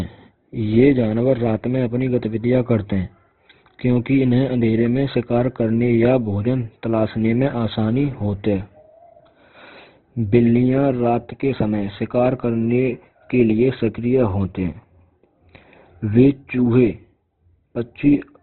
hain. Yaah janavar raat mein apanee gatividhiyaan karate hain. Kyonki inhen andhere mein shikaar karana ya bhojan talaashane mein aasaani hoat hay. Billiyaan raat ke samay shikaar karane ke lie sakriya hoat hain. Ve choohe, panchi